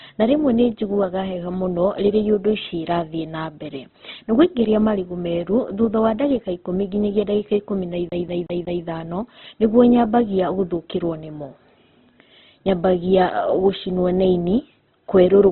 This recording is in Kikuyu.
na rĩmwe nĩ njiguaga heho mũno rĩrĩa iyũndũ ici irathiĩ nambere. Naguo ingĩrĩa marigũ meru, thuutha wa ndagĩka ikũmi nginyagia ndagĩka ikũmi na ithano, nĩguo nyambagia gũthũkĩrwo nĩmo. Nyambagia gũcimwo nĩ ini, kwerũrũka